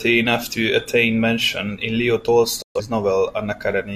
enough to attain mention in Leo Tolstoy's novel, Anna Karenina.